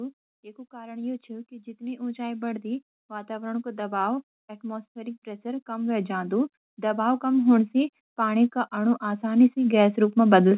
इसका कारण ह्वे कि जितनी ऊँचाई बढ़ती, वतावरण का दबाव (एटमॉस्फेरिक प्रेशर) कम हो जाता ह्वे। दबाव कम होने से पानी के अणु आसानी से गैस रूप में बदल सक्ते